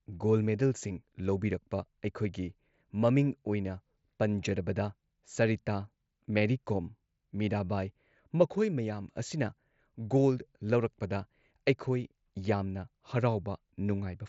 goal ꯃꯦꯗꯜꯁꯤꯡ ꯂꯧꯕꯤꯔꯛꯄ ꯑꯩꯈꯣꯏꯒꯤ ꯃꯃꯤꯡ ꯑꯣꯏꯅ ꯄꯟꯖꯔꯕꯗ ꯁꯔꯤꯇꯥ ꯃꯦꯔꯤ ꯀꯣꯝ ꯃꯤꯔꯥꯕꯥꯏ ꯃꯈꯣꯏ ꯃꯌꯥꯝ ꯑꯁꯤꯅ ꯒꯣꯜ ꯂꯧꯔꯛꯄꯗ ꯑꯩꯈꯣꯏ ꯌꯥꯝꯅ ꯍꯔꯥꯎꯕ ꯅꯨꯡꯉꯥꯏꯕ